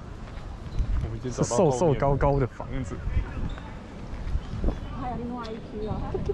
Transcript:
是瘦瘦高高的房子。还有另外一只啊，